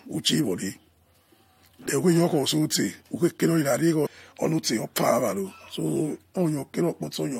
uchi wore, ughe yori osose ughe yori osose olose ofa, ofawa mo so oya kere okposo